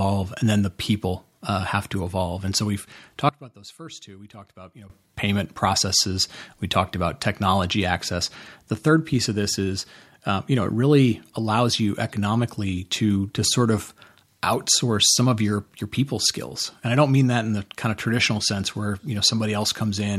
evolve, and then the people uh, have to evolve. And so we've talked about those first two. We talked about you know payment processes. We talked about technology access. The third piece of this is uh, you know it really allows you economically to to sort of outsource some of your your people skills and i don't mean that in the kind of traditional sense where you know somebody else comes in